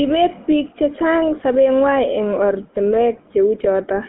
Kibeet bik che chang; sobengwai eng oratinwek cheu choto